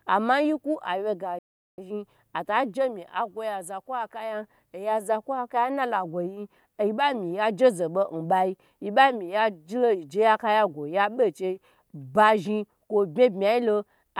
ama nyikwo awy ga zhi ata jemi agwo ya zakwoyi akayan oya zakwo yi akaya nalo gwoyi aba mi aje zeba nbayi yiba miyalo yi je ya kaya go ya je ze be nbayi yi ba mi yi je ya ka ya go ya be che ba zhi kwo bma bmi yilo